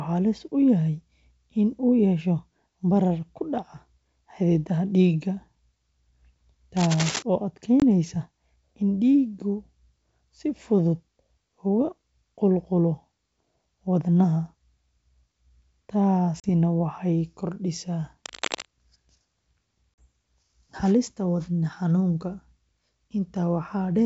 halis u yahay in uu yeesho barar ku dhaca xididdada dhiigga, taas oo adkeynaysa in dhiiggu si fudud ugu qulqulo wadnaha, taasina waxay kordhisaa halista wadne xanuunka. Intaa waxaa